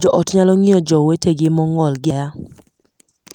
Joot nyalo ng'iyo jowetegi mong'ol gi achaya.